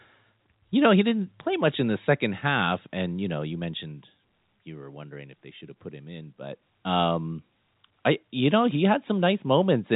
You know, he didn't play much in the second half. And, you know, you mentioned you were wondering if they should have put him in, but um, I you know he had some nice moments,